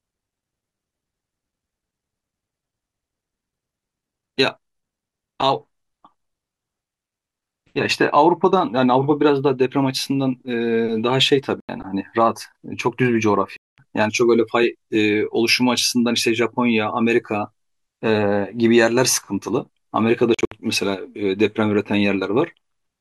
Ya, Av- Ya işte Avrupa'dan yani Avrupa biraz daha deprem açısından e, daha şey tabii yani hani rahat e, çok düz bir coğrafya. Yani çok öyle fay e, oluşumu açısından işte Japonya, Amerika e, gibi yerler sıkıntılı. Amerika'da çok mesela e, deprem üreten yerler var.